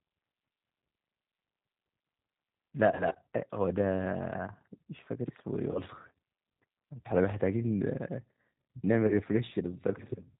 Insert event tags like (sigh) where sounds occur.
لا لا هو ده مش فاكر اسمه ايه والله (laughs) احنا محتاجين نعمل ريفريش للذاكرة (laughs)